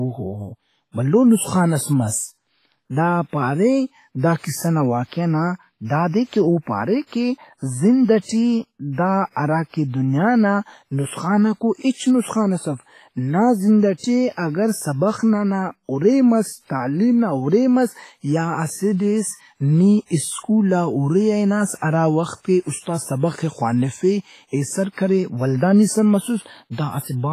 او او بھلو نسخانس مس۔ دا پارے دا قصہ نا واقعہ نا داد اے کہ او پارے کہ زند ئٹی دا ہرا کہ دنیا نا نسخاناک او ہچ نسخانس اف۔ نا زند ئٹے اگہ سبخ ننا اُرے مس تعلیم نا اُرے مس یا اسہ دیس نی سکول آ اُرے آ ہِناس ہرا وخت کہ استاد سبخ ئے خوانِفے ایسر کرے ولدا نی سرمسُّس دا اسہ